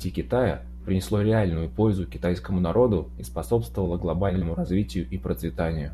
Китая принесло реальную пользу китайскому народу и способствовало глобальному развитию и процветанию.